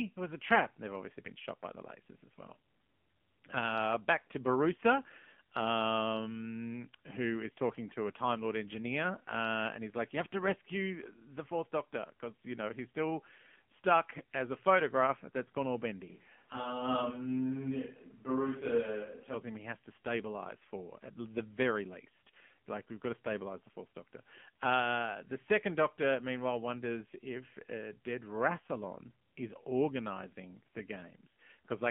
it was a trap." They've obviously been shot by the lasers as well. Uh, back to Borusa, um, who is talking to a Time Lord engineer, uh, and he's like, "You have to rescue the Fourth Doctor because you know he's still stuck as a photograph that's gone all bendy." Um, Borusa tells him he has to stabilize for at the very least. Like we've got to stabilize the Fourth Doctor. Uh, the Second Doctor, meanwhile, wonders if uh, dead Rassilon is organizing the games because